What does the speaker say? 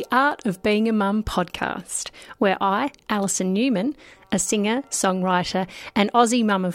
Art of Being a Mum podcast, where I, Alison Newman, a singer, songwriter, and Aussie mum of